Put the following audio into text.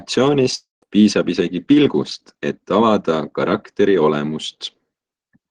intonatsioonist, piisab isegi pilgust, et avada karakteri olemust.